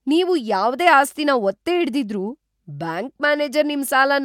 ನೀವು ಯಾವ್ದೇ ಆಸ್ತಿನ ಒತ್ತೆ ಇಡ್ದಿದ್ರೂ ಬ್ಯಾಂಕ್ ಮ್ಯಾನೇಜರ್ ನಿಮ್ ಸಾಲನ